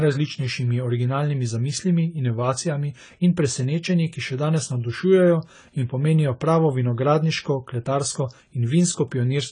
najrazličnejšimi originalnimi zamislimi, inovacijami in presenečenji, ki še danes navdušujejo in pomenijo pravo vinogradniško, kletarsko in vinsko pionirstvo